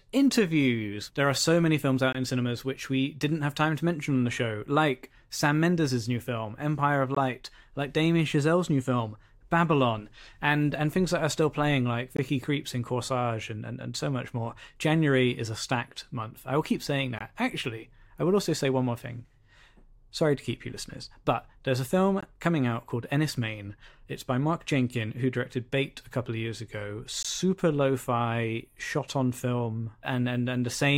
interviews. There are so many films out in cinemas which we didn't have time to mention on the show, like Sam Mendes' new film, Empire of Light, like Damien Chazelle's new film, Babylon, and, and things that are still playing, like Vicky Krieps in Corsage and, and, and so much more. January is a stacked month. I will keep saying that. Actually, I will also say one more thing. Sorry to keep you listeners, but there's a film coming out called Enys Men. It's by Mark Jenkin, who directed Bait a couple of years ago. Super lo fi, shot on film, and, and, and the